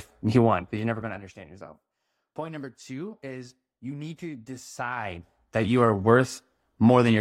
you want, but you're never going to understand yourself. Point number two is you need to decide that you are worth more than your